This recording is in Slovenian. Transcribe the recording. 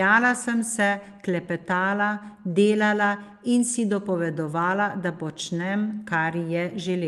sem se, klepetala, delala in si dopovedovala, da počnem, kar je